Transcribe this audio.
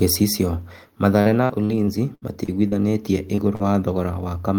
(Gĩ cicio) Mathare na Ulinzi matiiguithanĩ tie igũrũ rĩ a thogora wa